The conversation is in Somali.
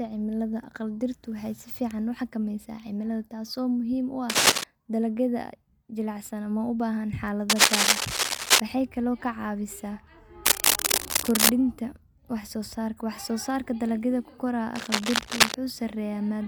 cimilada, aqaldirta waxay si fican uu xakameysaa cimilada taaso muhim u ag dalagyada jilacsan ama ubahan xalada gaar ah waxaa kaley ka caabisa kordinta wax soo sarka, wax soo sarka dalagyada kukorra aqaldirtu wuxuu sareeya